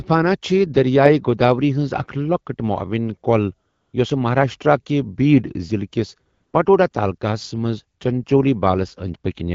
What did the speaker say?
چھے دٔریایہِ گوداؤری ہنز اَکھ لۄکٕٹ معاوِن کۄل یۄسہٕ مہاراشٹرا کہِ بیٖڈ ضِلعہٕ کِس پٹودا تالُكاہس منٛز چِنچولی بالس أنٛدۍ پٔکۍ